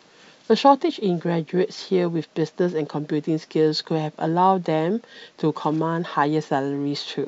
a shortage in graduates here with business and computing skills could have allowed them to command higher salaries too